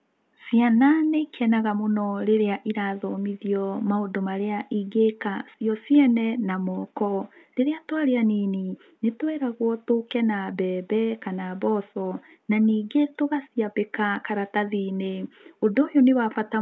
Ciana nĩikenaga mũno rĩrĩa irathomithio maũndũ marĩa ingĩka cio ciene na moko. Rĩrĩa twarĩ anini, nĩtweragwo tũke na mbembe kana mboco. Na ningĩ tũgaciambĩka karatathi-inĩ. Ũndũ ũyũ nĩ wa bata